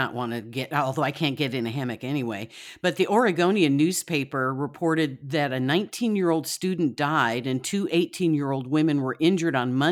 not want to get, although I can't get in a hammock anyway. But the Oregonian newspaper reported that a 19 year old student died and two 18 year old women were injured on